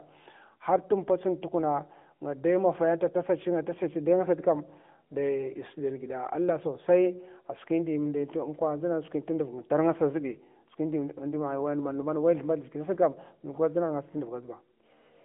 har tn potsun tukuna ng'dai mafa tasa chi'nga ata sa chi dai nga sat kam dai è shid dan gida allah sosai a skwi di ng kwazna din tdvn ngtar ngatisa zbi, skwi ndi man è wayan ndu mana wai slabad zhègils kam ngwa dzna nas t'ndav ga zba.